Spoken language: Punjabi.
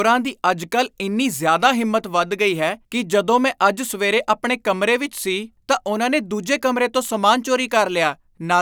ਦੀ ਅੱਜਕੱਲ ਇੰਨੀ ਜ਼ਿਆਦਾ ਹਿੰਮਤ ਵੱਧ ਗਈ ਹੈ ਕੀ ਜਦੋਂ ਮੈਂ ਅੱਜ ਸਵੇਰੇ ਆਪਣੇ ਕਮਰੇ ਵਿੱਚ ਸੀ ਤਾਂ ਉਨ੍ਹਾਂ ਨੇ ਦੂਜੇ ਕਮਰੇ ਤੋਂ ਸਮਾਨ ਚੋਰੀ ਕਰ ਲਿਆ